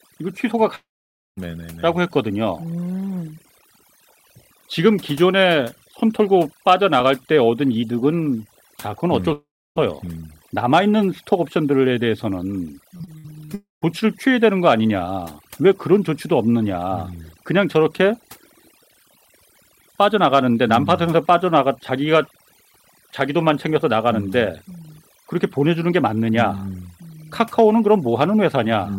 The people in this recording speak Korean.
이거 취소가 음. 했거든요. 음. 지금 기존에 손 털고 빠져나갈 때 얻은 이득은 자 그건 어쩔 쳐요. 음, 남아 있는 스톡옵션들에 대해서는 조치를 취해야 되는 거 아니냐. 왜 그런 조치도 없느냐. 음. 그냥 저렇게 빠져나가는데 난파선에서 음. 빠져나가 자기가 자기 돈만 챙겨서 나가는데 음. 음. 그렇게 보내주는 게 맞느냐. 음. 카카오는 그럼 뭐 하는 회사냐.